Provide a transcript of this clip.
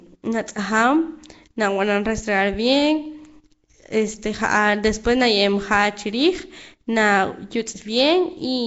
natz'ajam nab'anam restregar bien este ja'ar depués naye'em ja'ar chiriij nayutz' bien y